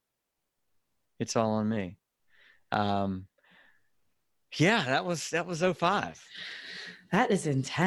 It's all on me. Um, yeah, that was that was 05. That is intense.